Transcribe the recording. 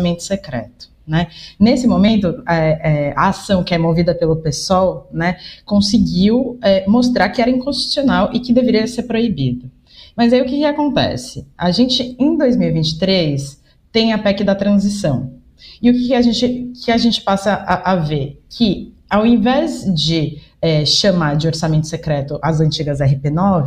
secreto. Né? Nesse momento, é, é, a ação que é movida pelo PSOL né, conseguiu é, mostrar que era inconstitucional e que deveria ser proibido. Mas aí o que, que acontece? A gente, em 2023, tem a PEC da transição. E o que, que a, gente, que a gente passa a, a ver? Que, ao invés de é, chamar de orçamento secreto as antigas RP9,